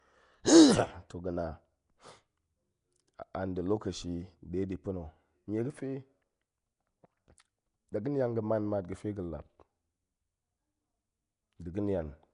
toh ga̱ na an da̱ lokashi nɗe ɗi pa̱na̱ nie ga̱ fe la ga̱ nian ga̱ man mat ga̱ fe ga̱ lap da̱ ga̱ nian,